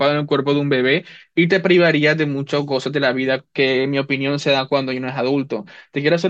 en el cuerpo de un bebé y te privarías de muchas cosas de la vida que en mi opinión se da cuando uno es adulto. Te quiero hacer